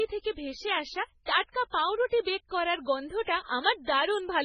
থেকে ভেসে আসা টাটকা পাঁউরুটি বেক করার গন্ধটা আমার দারুণ ভালো